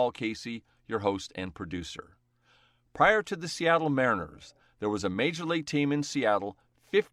Casey, your host and producer. Prior to the Seattle Mariners, there was a major league team in Seattle 50